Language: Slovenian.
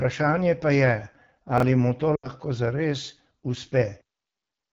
Vprašanje pa je, ali mu to lahko zares uspe.